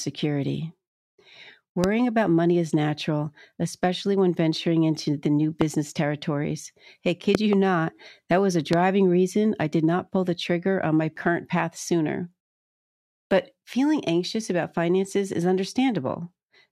insecurity. Worrying about money is natural, especially when venturing into the new business territories. Hey, kid you not, that was a driving reason I did not pull the trigger on my current path sooner. But feeling anxious about finances is understandable